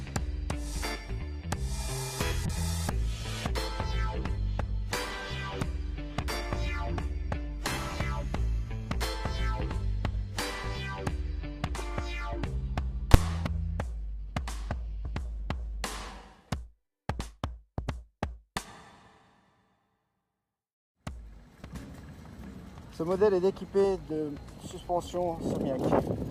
Ce modèle est équipé de suspension semi